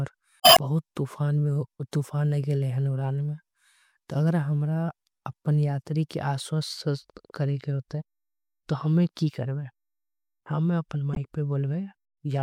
में बहुत तूफान आ गईले। त हम अपन यात्री के आश्वासन करे के होते त हम अपन। माइक में बोलबे